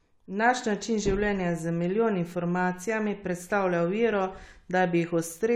Naš način življenja z milijon informacijami predstavlja oviro, da bi jih